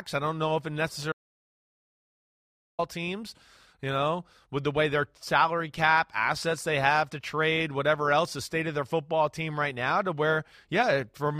I don't know if it necessarily teams, you know, with the way their salary cap, assets they have to trade, whatever else, the state of their football team right now to where, yeah, for